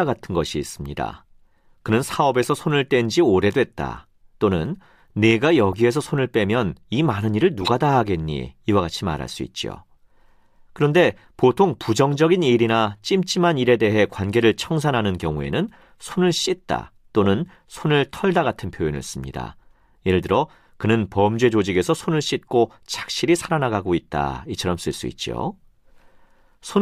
같은 것이 있습니다. 그는 사업에서 손을 뗀 지 오래됐다. 또는 내가 여기에서 손을 빼면 이 많은 일을 누가 다 하겠니? 이와 같이 말할 수 있지요. 그런데 보통 부정적인 일이나 찜찜한 일에 대해 관계를 청산하는 경우에는 손을 씻다 또는 손을 털다 같은 표현을 씁니다. 예를 들어 그는 범죄 조직에서 손을 씻고 착실히 살아나가고 있다. 이처럼 쓸 수 있죠. 손을